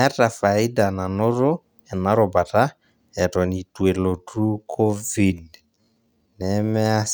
meeta faida nanoto ena rubata eton ituelotu Covid, nemeasisho